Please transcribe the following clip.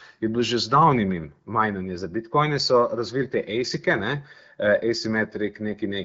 je bilo že zdavnim minanje za bitcoine, so razvili te ASIC-e, ne? uh, eh, asymmetric, neki, neki,